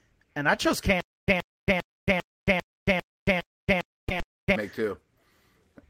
and I chose Cam make too.